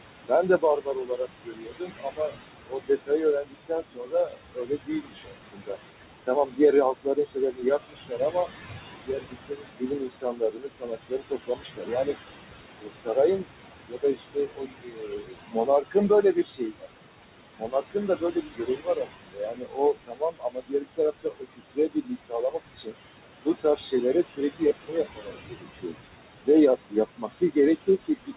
ben de barbar olarak görüyordum ama o detayı öğrendikten sonra öyle değilmiş aslında. Tamam diğer halkların şeylerini yakmışlar ama diğer bütün bilim insanlarını, sanatçıları toplamışlar. Yani e, sarayın ya da işte o e, monarkın böyle bir şeyi var. Monarkın da böyle bir görevi var aslında. Yani o tamam ama diğer bir tarafta o kültürel birliği sağlamak için bu tarz şeylere sürekli yatırım yapmaları gerekiyor. Ve yap- yapması gerekiyor ki bir kültürel